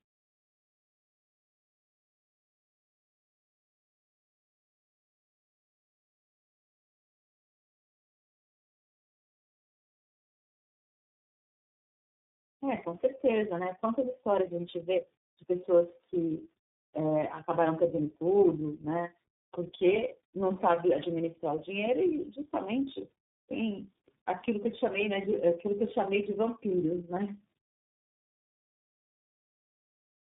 É, com certeza, né? Quantas histórias a gente vê de pessoas que é, acabaram perdendo tudo, né? Porque não sabe administrar o dinheiro e justamente tem aquilo que eu te chamei, né? De, aquilo que eu chamei de vampiros, né?